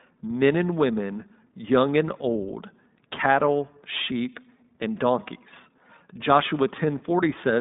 men and women, young and old, cattle, sheep, and donkeys. Joshua 10:40 says,